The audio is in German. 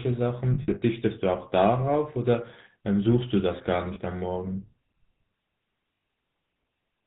Sachen? Verzichtest du auch darauf oder ähm, suchst du das gar nicht am Morgen?